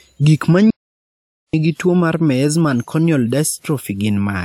Gik manyiso nigi tuwo mar Meesmann corneal dystrophy gin